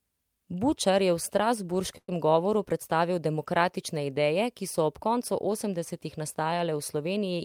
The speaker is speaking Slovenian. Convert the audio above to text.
Bučar je v strasbourškem govoru predstavil demokratične ideje, ki so ob koncu osemdesetih nastajale v Sloveniji